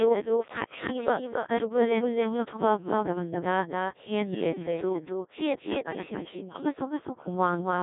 ꯑꯗꯨ ꯁꯥꯊꯤꯕ ꯇꯔꯕꯨꯂꯦꯟꯁ ꯊꯦꯡꯅꯔꯛꯄ ꯃꯇꯝꯗ ꯍꯦꯟ ꯔꯦꯁ꯭ꯠ ꯑꯗꯨ ꯆꯦꯠꯅ ꯄꯥꯏꯁꯤꯟꯈꯤ ꯑꯃꯁꯨꯡ ꯍꯨꯃꯥꯡ